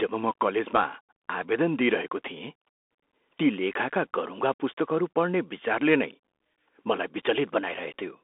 जब म कलेजमा आवेदन दिइरहेको थिएँ, ती लेखाका गह्रुङ्गा पुस्तकहरू पढ्ने विचारले नै मलाई विचलित बनाइरहेथ्यो।